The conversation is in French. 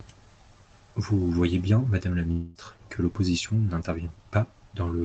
Vous voyez bien, madame la ministre, que l’opposition n’intervient pas dans le